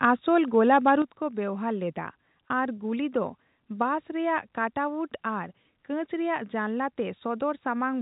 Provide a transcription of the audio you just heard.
ᱟᱥᱚᱞ ᱜᱚᱞᱟᱹᱵᱟᱹᱨᱩᱫᱽ ᱠᱚ ᱵᱮᱣᱦᱟᱨ ᱞᱮᱫᱟ ᱟᱨ ᱜᱩᱞᱤ ᱫᱚ ᱵᱟᱥ ᱨᱮᱭᱟᱜ ᱠᱟᱴᱟᱣᱩᱴ ᱟᱨ ᱠᱟᱸᱪ ᱨᱮᱭᱟᱜ ᱡᱟᱱᱞᱟ ᱛᱮ ᱥᱚᱫᱚᱨ ᱥᱟᱢᱟᱝ